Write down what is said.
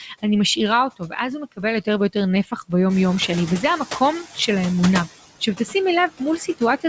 אני משאירה אותו, ואז הוא מקבל יותר ויותר נפח ביום-יום שלי, וזה המקום של האמונה. עכשיו תשימי לב מול סיטואציות